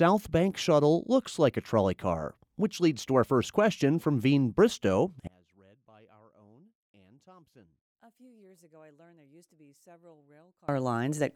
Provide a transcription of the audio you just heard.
South Bank shuttle looks like a trolley car, which leads to our first question from Veen Bristow, as read by our own Ann Thompson. A few years ago, I learned there used to be several railcar lines that